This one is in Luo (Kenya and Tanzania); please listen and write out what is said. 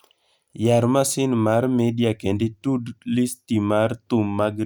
Yar masin mar midia kendo itud listi mar thum mag